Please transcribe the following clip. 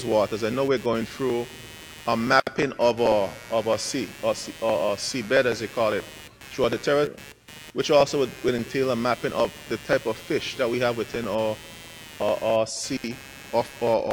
waters. I know we're going through a mapping of our, of our sea, or, sea, or, seabed as they call it, throughout the territory, which also would, would, entail a mapping of the type of fish that we have within our, our, our sea or, or,